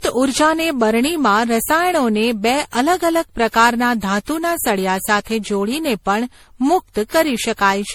વિદ્યુતઊર્જાને બરણીમાં રસાયણોને બે અલગ અલગ પ્રકારના ધાતુના સળિયા સાથે જોડીને પણ મુક્ત કરી શકાય